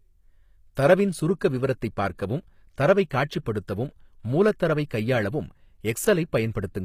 தரவின் சுருக்க விவரத்தைப் பார்க்கவும், தரவைக் காட்சிப்படுத்தவும், மூலத் தரவைக் கையாளவும் எக்ஸலைப் பயன்படுத்துங்கள்.